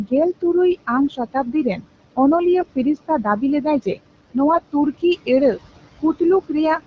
ᱜᱮᱞᱛᱩᱨᱩᱭ ᱟᱝ ᱥᱚᱛᱟᱵᱫᱤ ᱨᱮᱱ ᱚᱱᱚᱞᱤᱭᱟᱹ ᱯᱷᱤᱨᱤᱥᱛᱟ ᱫᱟᱵᱤ ᱞᱮᱫᱟᱭ ᱡᱮ ᱱᱚᱣᱟ ᱛᱩᱨᱠᱤ ᱟᱹᱲᱟᱹ 'ᱠᱩᱛᱞᱩᱠ' ᱨᱮᱭᱟᱜ